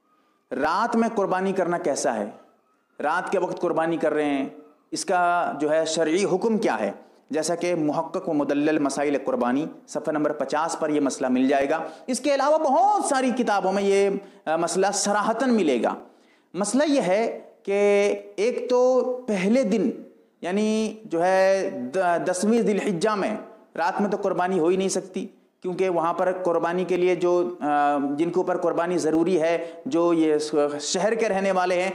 रात में कुर्बानी करना कैसा है रात के वक्त कुर्बानी कर रहे हैं इसका जो है शर्य हुक्म क्या है जैसा कि महक्क व मदल मसाइल कुर्बानी सफ़र नंबर 50 पर यह मसला मिल जाएगा इसके अलावा बहुत सारी किताबों में ये मसला सराहतन मिलेगा मसला यह है कि एक तो पहले दिन यानी जो है दसवीं दिलहिजा में रात में तो कुर्बानी हो ही नहीं सकती क्योंकि वहाँ पर कुर्बानी के लिए जो जिनके ऊपर कुर्बानी ज़रूरी है जो ये शहर के रहने वाले